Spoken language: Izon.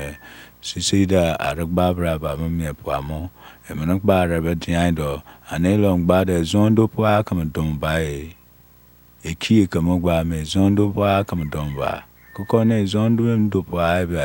sisida ani gba bra ba amu mie pamu eminu kpo are bie diyaindo ani lomy gba do ezon duo puakemi don bayeh ekiye ke magbamo ezon dio puakeme kokone ezon amuduo puaba